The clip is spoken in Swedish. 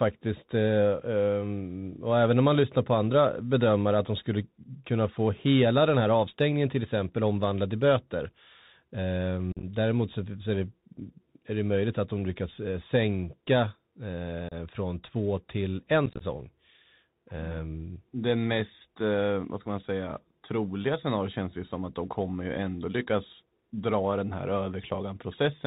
faktiskt, eh, ehm, och även om man lyssnar på andra bedömare, att de skulle kunna få hela den här avstängningen till exempel omvandlad till böter. Ehm, däremot så, är, det, är det möjligt att de lyckas eh, sänka eh, från två till en säsong. Um, ehm, Den mest, eh, vad ska man säga, troliga scenariot känns det som att de kommer ju ändå lyckas dra den här överklaganprocessen